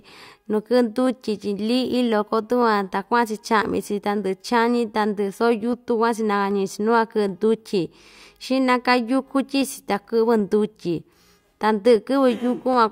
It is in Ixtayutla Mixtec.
nuu kɨꞌɨ ndutyi tyi liꞌi loko tua ta kuaꞌan‑chi chaꞌmi‑chi tandɨꞌɨ chañi tandɨꞌɨ yutun vachi nakañiꞌi‑chi nuu kuakɨꞌɨ ndutyi xiꞌna‑ka yuku tyiꞌi‑chi ta kɨꞌvɨ ndutyi ta ndɨꞌɨ kɨꞌvɨ yuku van